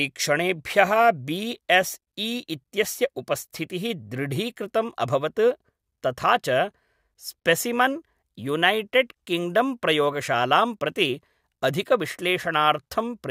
परीक्षणेभ्यः B S E इत्यस्य उपस्थितिः दृढीकृतम् अभवत् तथा च स्पेसिमन्, यूनैटेड् किङ्ग्डम्प्रयोगशालां प्रति अधिकविश्लेषणार्थं